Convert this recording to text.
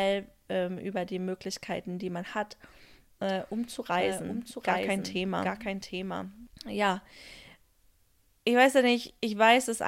ähm, über die Möglichkeiten, die man hat, äh, um zu reisen. Gar kein Thema. Ja, ich weiß ja nicht, ich weiß, dass